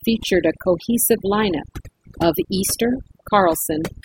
featured a cohesive lineup of Easter, Carlson,